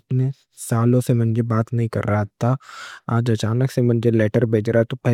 اتنے سالوں سے بات نہیں کر رہا تھا، آج اچانک سے لیٹر بھیج رہا۔ تو